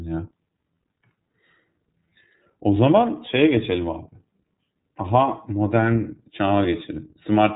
ya. O zaman şeye geçelim abi. Aha modern çağa geçelim. Smart